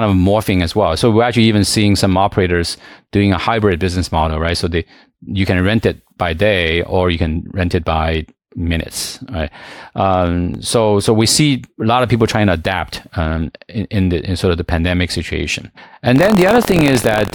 of morphing as well. So we're actually even seeing some operators doing a hybrid business model, right? So they you can rent it by day or you can rent it by minutes, right? Um, so so we see a lot of people trying to adapt um, in, in, the in sort of the pandemic situation. And then the other thing is that